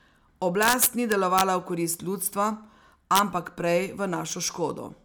Oblast ni delovala v korist ljudstva, ampak prej v našo škodo.